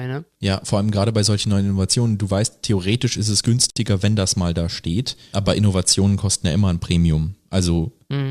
ne? Ja, vor allem gerade bei solchen neuen Innovationen, du weißt, theoretisch ist es günstiger, wenn das mal da steht, aber Innovationen kosten ja immer ein Premium. Also mhm.